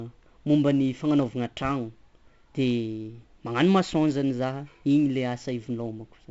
momba ny fagnanaovagna tragno, de magnano maçon zany zaha, igny le asa ivilaomako